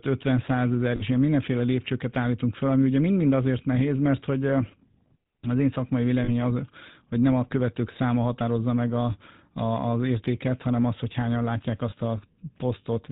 50-100 ezer, és ilyen mindenféle lépcsőket állítunk fel, ami ugye mind-mind azért nehéz, mert hogy az én szakmai véleménye az, hogy nem a követők száma határozza meg a, a, az értéket, hanem az, hogy hányan látják azt a posztot,